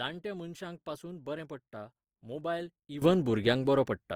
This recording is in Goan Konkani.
जाणट्या मनश्यांकपासून बरें पडटा, मोबायल इव्हन भुरग्यांक बरो पडटा.